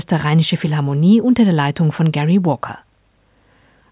Rheinische Philharmonie unter der Leitung von Gary Walker. Ein